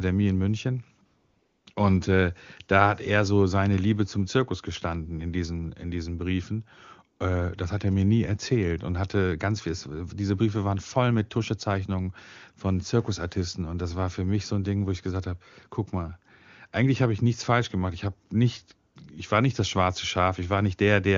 Akademie in München. Und äh, da hat er so seine Liebe zum Zirkus gestanden in diesen, in diesen Briefen. Äh, das hat er mir nie erzählt und hatte ganz viel. Diese Briefe waren voll mit Tuschezeichnungen von Zirkusartisten und das war für mich so ein Ding, wo ich gesagt habe: guck mal, eigentlich habe ich nichts falsch gemacht. Ich habe nicht. Ich war nicht das schwarze Schaf, ich war nicht der, der